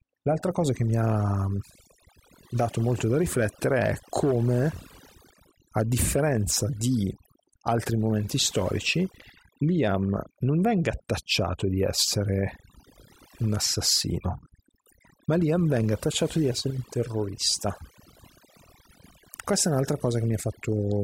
L'altra cosa che mi ha dato molto da riflettere è come, a differenza di altri momenti storici, Liam non venga tacciato di essere un assassino, ma Liam venga tacciato di essere un terrorista. Questa è un'altra cosa che mi ha, fatto,